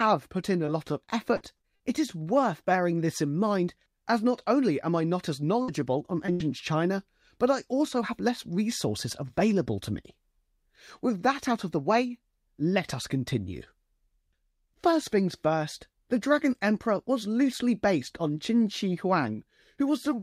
have put in a lot of effort, it is worth bearing this in mind, as not only am I not as knowledgeable on ancient China, but I also have less resources available to me. With that out of the way, let us continue. First things first, the Dragon Emperor was loosely based on Qin Shi Huang, who was the